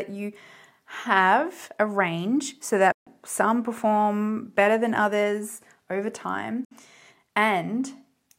that you have a range so that some perform better than others over time. And